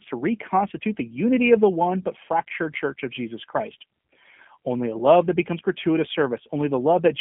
to reconstitute the unity of the one but fractured church of Jesus Christ. Only a love that becomes gratuitous service, only the love that